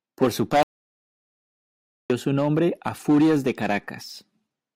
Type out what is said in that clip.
Por su parte, su nombre a Furias de Caracas.